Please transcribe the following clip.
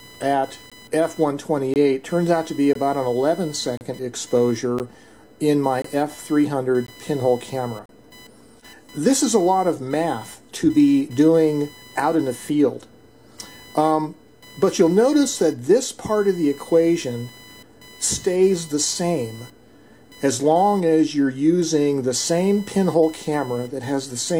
at F128 turns out to be about an 11 second exposure in my F300 pinhole camera. This is a lot of math to be doing out in the field. Um, but you'll notice that this part of the equation stays the same as long as you're using the same pinhole camera that has the